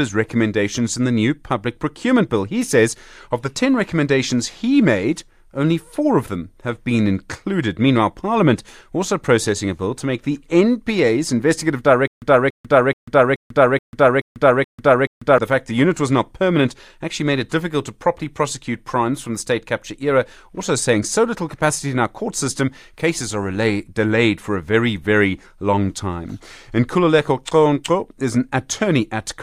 his recommendations in the new public procurement bill. He says of the 10 recommendations he made, only four of them have been included. Meanwhile, Parliament also processing a bill to make the NPA's investigative directorate the fact the unit was not permanent actually made it difficult to properly prosecute crimes from the state capture era, also saying so little capacity in our court system, cases are relay- delayed for a very, very long time. Nkululeko is an attorney at